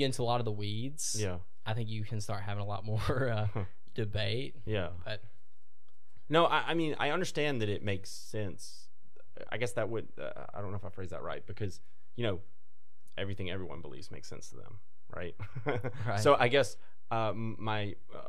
get into a lot of the weeds, yeah, I think you can start having a lot more uh, debate. Yeah. But no, I, I, mean I understand that it makes sense. I guess that would uh, I don't know if I phrased that right because you know everything everyone believes makes sense to them, right? right. So I guess um, my